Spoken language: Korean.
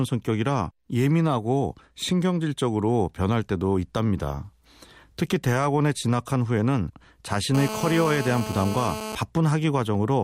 성격이라 예민하고 신경질적으로 변할 때도 있답니다. 특히 대학원에 진학한 후에는 자신의 커리어에 대한 부담과 바쁜 학위 과정으로